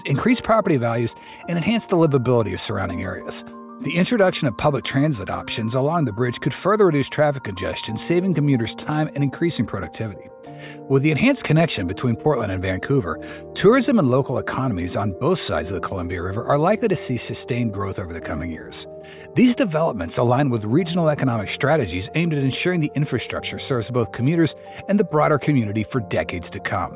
increase property values, and enhance the livability of surrounding areas. The introduction of public transit options along the bridge could further reduce traffic congestion, saving commuters time and increasing productivity. With the enhanced connection between Portland and Vancouver, tourism and local economies on both sides of the Columbia River are likely to see sustained growth over the coming years. These developments align with regional economic strategies aimed at ensuring the infrastructure serves both commuters and the broader community for decades to come.